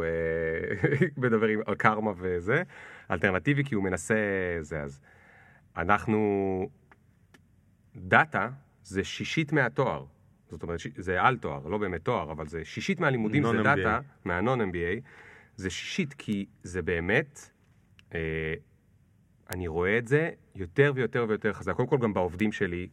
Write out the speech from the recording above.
אה, מדבר על קרמה וזה, אלטרנטיבי, כי הוא מנסה זה. אז אנחנו... דאטה זה שישית מהתואר. זאת אומרת, זה על תואר, לא באמת תואר, אבל זה שישית מהלימודים זה MBA. דאטה, מהנון-MBA, זה שישית, כי זה באמת, אה, אני רואה את זה יותר ויותר ויותר חזק. קודם כל גם בעובדים שלי,